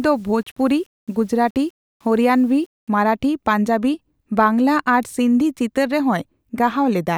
ᱵᱷᱳᱡᱽᱯᱩᱨᱤ, ᱜᱩᱡᱽᱨᱟᱴᱤ, ᱦᱚᱨᱤᱭᱟᱱᱵᱷᱤ, ᱢᱟᱨᱟᱴᱷᱤ, ᱯᱟᱧᱡᱟᱵᱤ, ᱵᱟᱝᱞᱟ ᱟᱨ ᱥᱤᱱᱫᱷᱤ ᱪᱤᱛᱟᱹᱨ ᱨᱮᱦᱚᱭ ᱜᱟᱦᱟᱣ ᱞᱮᱫᱟᱭ